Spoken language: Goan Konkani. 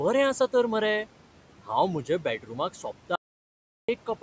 बरें आसा तर मरे! हांव म्हज्या बॅडरूमाक सोबता एक कपाट